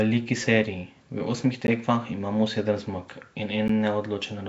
veliki seriji, v osmih tekmah imamo sedem zmag in en neodločen